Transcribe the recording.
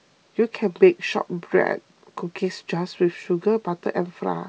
you can bake Shortbread Cookies just with sugar butter and